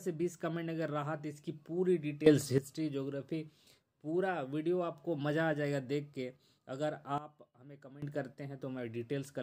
से बीस कमेंट अगर रहा तो इसकी पूरी डिटेल्स हिस्ट्री जोग्राफी पूरा वीडियो आपको मज़ा आ जाएगा देख के अगर आप हमें कमेंट करते हैं तो मैं डिटेल्स